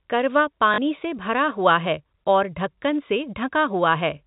करवा पानी से भरा हुआ है और ढक्कन से ढका हुआ है।